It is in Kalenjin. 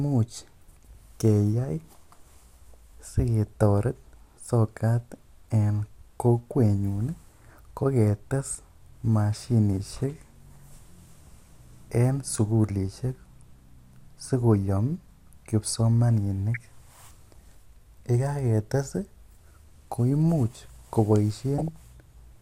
neimuch keyai siketoret sokat en kokwenyun ko ketes mashinishek en sukulishek sikoyom kipsomaninik, yekaketes koimuch koboishen